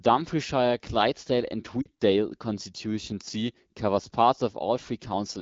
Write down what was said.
Dumfriesshire, Clydesdale and Tweeddale constituency covers parts of all three council